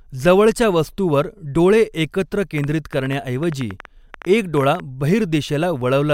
जवळच्या वस्तूवर डोळे एकत्र केंद्रित करण्याऐवजी, एक डोळा बहिर्दिशेला वळवला